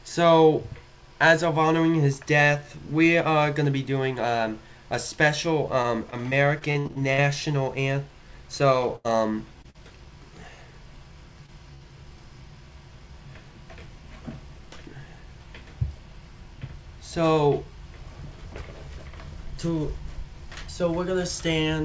So, as of honoring his death, we are going to be doing um, a special um, American national anthem. So, um, So to so we're gonna stand